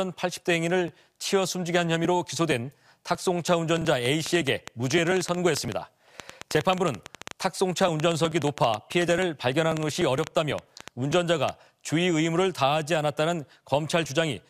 80대 행인을 치어 숨지게 한 혐의로 기소된 탁송차 운전자 A씨에게 무죄를 선고했습니다. 재판부는 탁송차 운전석이 높아 피해자를 발견하는 것이 어렵다며 운전자가 주의 의무를 다하지 않았다는 검찰 주장이